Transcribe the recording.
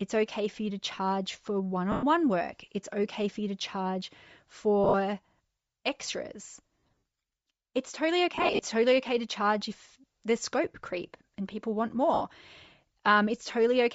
It's okay for you to charge for one on one work. It's okay for you to charge for extras it's totally okay. It's totally okay to charge if there's scope creep and people want more. Um, it's totally